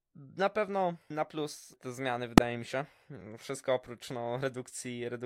Na pewno na plus te zmiany, wydaje mi się. Wszystko oprócz no, redukcji,